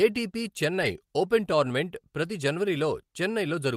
ATP Chennai open tournament ప్రతి జనవరిలో చెన్నైలో